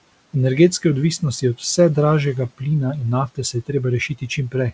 Energetske odvisnosti od vse dražjega plina in nafte se je treba rešiti čim prej!